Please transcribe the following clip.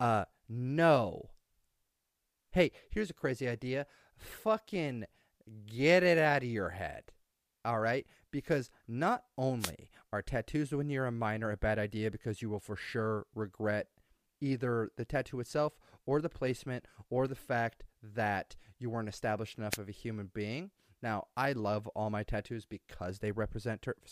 Uh, no. Hey, here's a crazy idea. Fucking get it out of your head. All right, because not only are tattoos when you're a minor a bad idea because you will for sure regret either the tattoo itself or the placement or the fact that you weren't established enough of a human being. Now, I love all my tattoos because they represent ter-